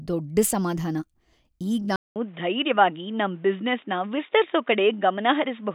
ದೊಡ್ಡ್‌ ಸಮಾಧಾನ. ಈಗ್ ನಾನು ಧೈರ್ಯವಾಗಿ ನಮ್‌ ಬಿಸ್ನೆಸ್‌ನ ವಿಸ್ತರ್ಸೋ ಕಡೆ ಗಮನಹರಿಸ್ಬಹುದು.